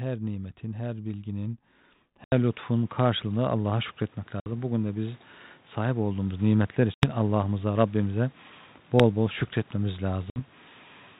her nimetin, her bilginin, her lütfun karşılığında Allah'a şükretmek lazım. Bugün de biz sahip olduğumuz nimetler için Allah'ımıza, Rabbimize bol bol şükretmemiz lazım.